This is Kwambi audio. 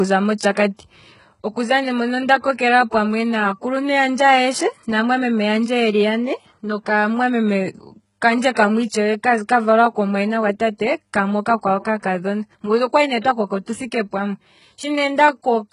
okuza moshakati, okuza nee mpono onda kokela pamwe naakuluntu yandje ayeshe naamwameme yeli yane, nokamwameme kandje kamwe itshewe kavalwa komumwayina gwatate oka kwawo okakadhona, mpono otwali ne twakoka otu thiike pamwe, shi ne ndakoka